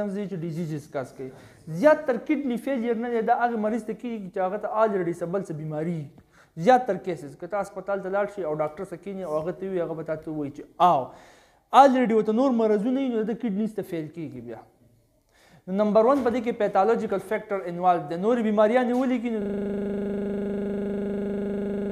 دي چې ډیزیزز کاس کوي زیات تر کډنی فیلیر نه د هغه مریض ته کې چې هغه ته الریډي سبل څه بيماری زیات تر کیسز که تاسو هسپتال ته لاړ شي او ډاکټر سره کینی او هغه ته وي هغه به تاسو وایي چې آو الریډي وته نور مرزونه یې نو د کډنیز ته فیل کیږي بیا نمبر 1 پدې کې پیتالوژیکل فیکٹر انوالو د نور بیماریان ولې کې نو